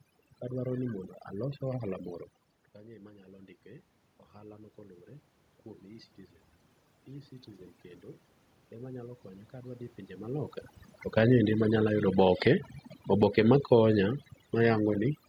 ka adwaroni alos ohala moro to kanyo emanyalo ndike ohalano koluwore kuom e-citizen. E-citizen kendo emanyalo konya ka adwathiye pinje maloka to kanyo eko emanyalo yude oboke, oboke makonya mayango ni